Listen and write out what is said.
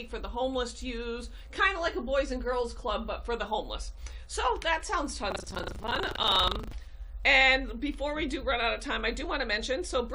for the homeless to use, kind of like a boys and girls club, but for the homeless. So that sounds tons, tons of fun. Um, and before we do run out of time, I do want to mention so